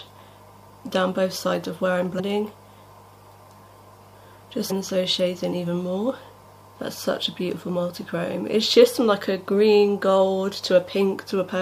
down both sides of where I'm blending just blends those shades in even more. That's such a beautiful multi-chrome. It's just from like a green gold to a pink to a